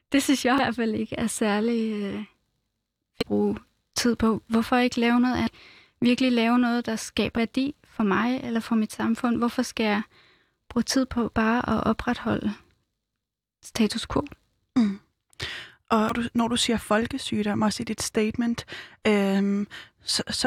det synes jeg hvert fald ikke er særlig øh, bruge tid på. Hvorfor ikke lave noget andet? virkelig lave noget, der skaber værdi for mig eller for mit samfund? Hvorfor skal jeg bruge tid på bare at opretholde status quo? Og du, når du siger folkesygdom, også i dit statement, øh, så, så